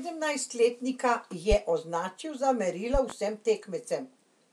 Sedemnajstletnika je označil za merilo vsem tekmecem.